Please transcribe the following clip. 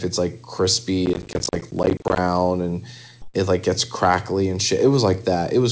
it's like crispy, it gets like light brown and it like gets crackly and shit. It was like that. It was